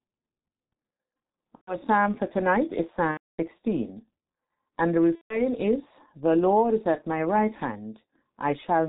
psalm for tonight is Psalm 16, and the refrain is The Lord is at my right hand, I shall